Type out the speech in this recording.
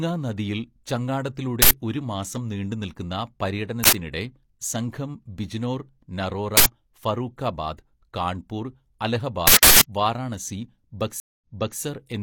നദിയില്‍ ചങ്ങാടത്തിലൂടെ ഒരു മാസം നീണ്ട് നില്‍ക്കുന്ന പര്യടനത്തിനിടെ സംഘം ബിജ്‌നോർ , നറോറ, ഫറൂക്കാബാദ്, കാണ്‍പൂര്‍, അലഹബാദ്, വാരാണസി, ബക്‌സര്‍